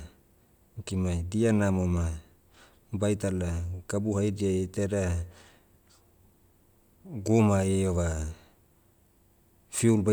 kimai. Dia namo ma, baitala, gabu haidiai iteda, guma ieva, fuel